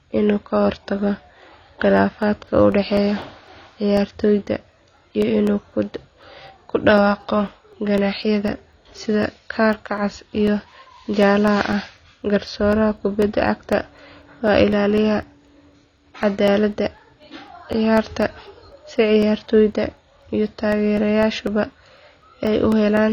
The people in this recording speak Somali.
inuu ka hortago khilaafaadka u dhexeeya ciyaartoyda iyo inuu ku dhawaaqo ganaaxyada sida kaarka cas iyo jaalaha ah Garsooraha kubadda cagta waa ilaaliyaha cadaaladda ciyaarta si ciyaartoyda iyo taageerayaashuba ay u helaan